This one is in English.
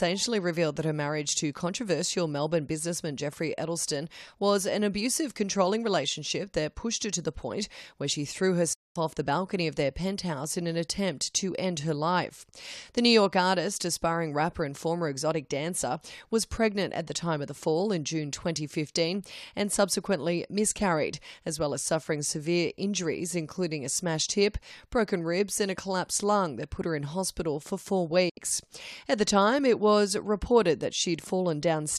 sensationally revealed that her marriage to controversial Melbourne businessman Geoffrey Edelsten was an abusive, controlling relationship that pushed her to the point where she threw herself off the balcony of their penthouse in an attempt to end her life. The New York artist, aspiring rapper, and former exotic dancer was pregnant at the time of the fall in June 2015 and subsequently miscarried, as well as suffering severe injuries, including a smashed hip, broken ribs, and a collapsed lung that put her in hospital for four weeks weeks. At the time, it was reported that she'd fallen